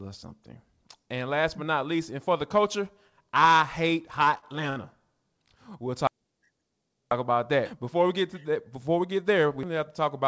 us something. And last but not least, and for the culture, I hate Hotlanta. We'll talk talk about that. Before we get to that, before we get there, we have to talk